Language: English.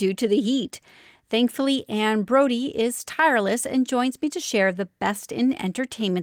due to the heat. Thankfully, Anne Brodie is tireless and joins me to share the best in entertainment